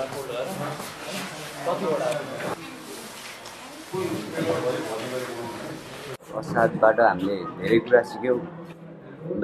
एउटा प्रसादबाट हामीले धेरै कुरा सिक्यौँ